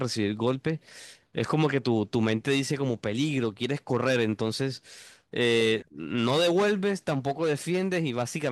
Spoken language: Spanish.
recibir golpes, es como que tu, tu mente dice como peligro, quieres correr, entonces eh, no devuelves, tampoco defiendes y básicamente